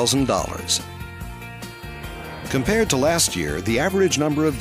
$300,000. Compared to last year, the average number of